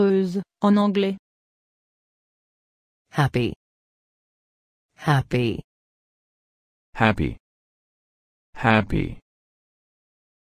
Heureuse, en anglais. Happy. Happy. Happy. Happy.